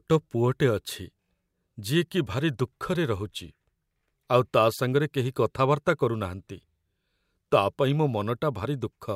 ଛୋଟ ପୁଅଟେ ଅଛି ଯିଏକି ଭାରି ଦୁଃଖରେ ରହୁଚି ଆଉ ତା' ସାଙ୍ଗରେ କେହି କଥାବାର୍ତ୍ତା କରୁନାହାନ୍ତି । ତା' ପାଇଁ ମୋ ମନଟା ଭାରି ଦୁଃଖ ।